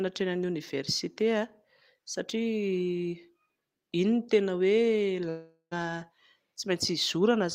mianatra eny amin'ny oniversite satria iny no tena hoe tsy maintsy hizorana